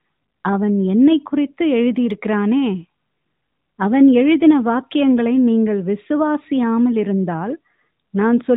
அவன் என்னை குறித்து எழுதியிருக்கிறானே அவன் எழுதின வாக்கியங்களை நீங்கள் விசுவாசியாமல் இருந்தால் நான்